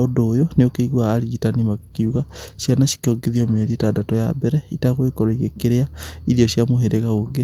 ũndũ ũyũ nĩ ũkĩigũaga arigĩtani makĩgĩkĩuga ciana ciongithio mĩeri itandatũ ya mbere itagũkorwo igĩkĩrĩa irio cia mũhĩrĩga ũngĩ